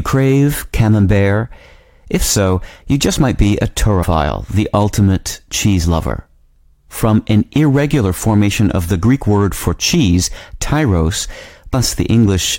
crave camembert? If so, you just might be a turophile, the ultimate cheese lover. From an irregular formation of the Greek word for cheese, tyros, plus the English